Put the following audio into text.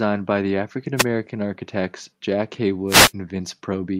designed by the African-American architects Jack Haywood and Vince Proby.